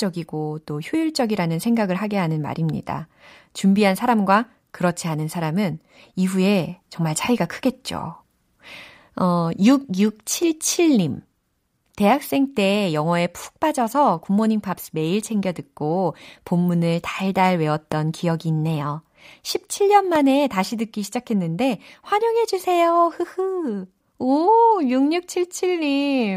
효과적이고 또 효율적이라는 생각을 하게 하는 말입니다. 준비한 사람과 그렇지 않은 사람은 이후에 정말 차이가 크겠죠. 어, 6677님. 대학생 때 영어에 푹 빠져서 굿모닝 팝스 매일 챙겨 듣고 본문을 달달 외웠던 기억이 있네요. 17년 만에 다시 듣기 시작했는데 환영해주세요. 흐흐. 오, 6677님.